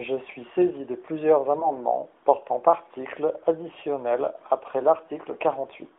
Je suis saisi de plusieurs amendements portant article additionnel après l’article quarante-huit.